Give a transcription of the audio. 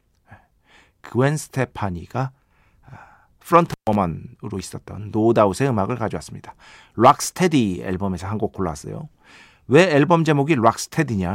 그웬 스테파니가 프런트 워먼으로 있었던 No Doubt의 음악을 가져왔습니다. 락스테디 앨범에서 한 곡 골랐어요. 왜 앨범 제목이 락스테디냐?